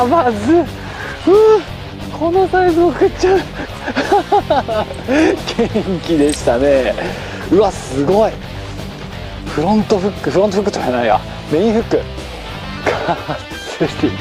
まずうこのサイズも食っちゃう 元気でしたねうわすごいフロントフックフロントフックとかじゃないやメインフックがッツリ